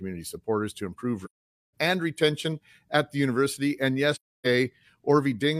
community supporters to improve and retention at the university. And yesterday, Orvie Dingwall